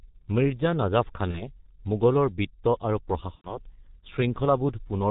মিৰ্জা নাজাফ খানে মোগলৰ বিত্ত আৰু প্ৰশাসনত শৃংখলাবোধ পুনৰ